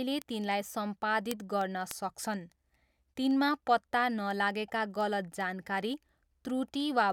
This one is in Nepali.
तिनलाई सम्पादित गर्न सक्छन्, तिनमा पत्ता नलागेका गलत जानकारी, त्रुटि वा